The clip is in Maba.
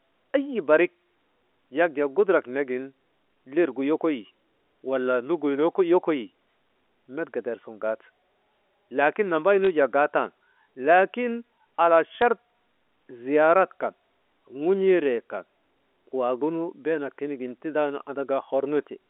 ayi barik yak jaa gudurak negin, lirgu wokoyii, wala lugu «hesitation» yokoyii met gedersun gaate. Laakin nambaynu jaa gaataan, laakin alaa chart ziyaarat kan, gun̰iiree kan waagunu beenat konigin tindaanu andaka hornuti.